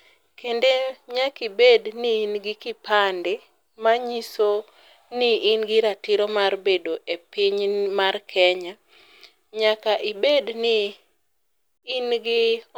kendo, nyaki bed ni in gi kipande ,manyiso ni in gi ratiro mar bedo e piny ni mar Kenya. Nyaka ibed ni in gi